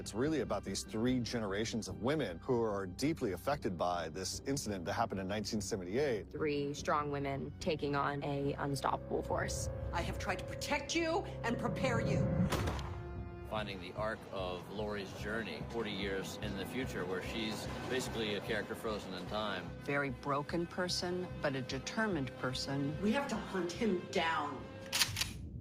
it's really about these three generations of women who are deeply affected by this incident that happened in 1978. Three strong women taking on a unstoppable force. I have tried to protect you and prepare you finding the arc of Laurie's journey 40 years in the future, where she's basically a character frozen in time. Very broken person, but a determined person. We have to hunt him down.